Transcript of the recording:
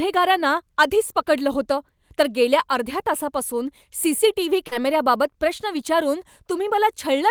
गुन्हेगारांना आधीच पकडलं होतं, तर गेल्या अर्ध्या तासापासून सी.सी.टी.व्ही. कॅमेऱ्याबाबत प्रश्न विचारून तुम्ही मला छळलंत